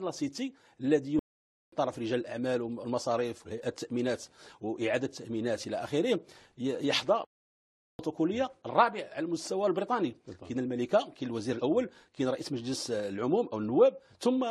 لا سيتي الذي طرف رجال الاعمال والمصاريف وهيئه التامينات واعاده التامينات الى اخره يحظى بروتوكوليه الرابع على المستوى المستوى البريطاني كاين الملكه كاين الوزير الاول كاين رئيس مجلس العموم او النواب ثم